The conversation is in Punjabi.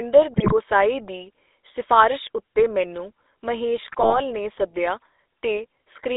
ਵੀਰੇਂਦਰ ਦਿਓਸਾਈ ਦੀ ਸਿਫਾਰਸ਼ ਉੱਤੇ ਮੈਨੂੰ ਮਹੇਸ਼ ਕੌਲ ਨੇ ਸੱਦਿਆ ਤੇ